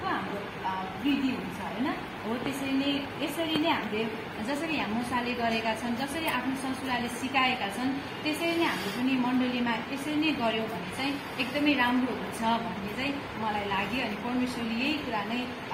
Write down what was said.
हाम्रो वृद्धि हुन्छ होइन हो त्यसरी नै यसरी नै हामीले जसरी यहाँ मुसाले गरेका छन् जसरी आफ्नो संस्कृतिले सिकाएका छन् त्यसरी नै हाम्रो पनि मण्डलीमा यसरी नै गऱ्यौँ भने चाहिँ एकदमै राम्रो हुन्छ भन्ने चाहिँ मलाई लाग्यो अनि परमेश्वरले यही कुरा नै